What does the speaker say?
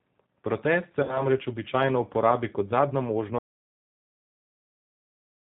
Protest se namreč običajno uporabi kot zadnja možnost,